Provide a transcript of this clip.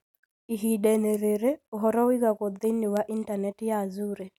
Ihinda-inĩ rĩrĩ, ũhoro ũigagwo thĩinĩ wa intaneti ya Azure.